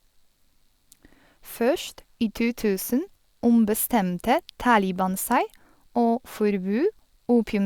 Først i 2000 ombestemte Taliban seg, og forbød